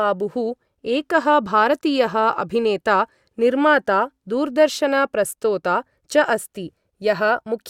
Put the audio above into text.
एकः भारतीयः अभिनेता, निर्माता, दूरदर्शन प्रस्तोता च अस्ति, यः